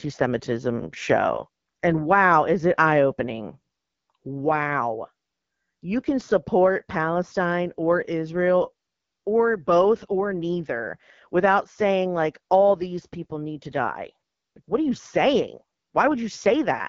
anti-Semitism show, and wow, is it eye opening? Wow, you can support Palestine or Israel or both or neither without saying like all these people need to die. Like, what are you saying? Why would you say that?